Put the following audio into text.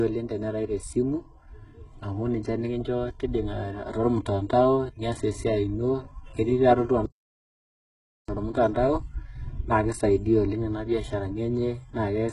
oleng teeetae tesimu amu ninche nikicho tijinga atua ormutandao nias esiai ino eti taatoi ltunganak tormutandao na kisaidia oleng tonona biasharani enye na